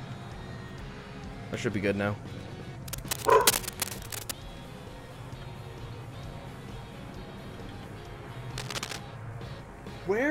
I should be good now. Where